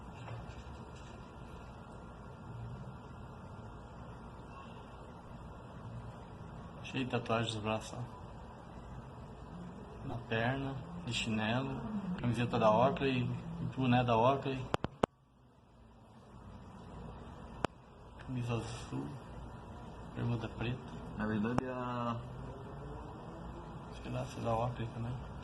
Cheio de tatuagem dos braços, Na perna, de chinelo, camiseta da e boné da Orca. Camisa azul pergunta preta. Na verdade é a. Acho que nasce é da África, né?